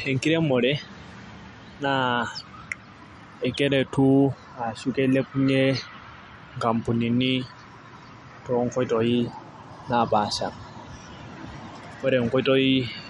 enkiremore naa ekeretu ashu ikilepunye nkampunini too nkoitoi napaasha, ore enkoitoi